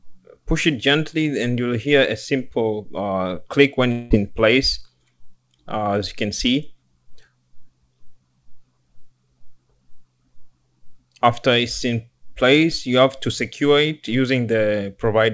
push it gently and you'll hear a simple uh, click when in place uh, as you can see after it's in place you have to secure it using the provided